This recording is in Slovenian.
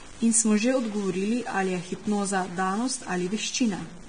In smo že odgovorili, ali je hipnoza danost ali veščina.